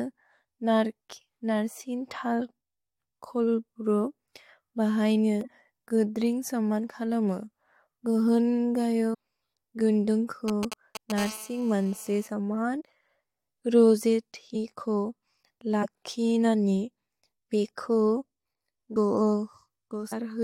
कलमु।